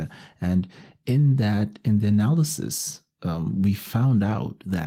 And in that, in the analysis, um, we found out that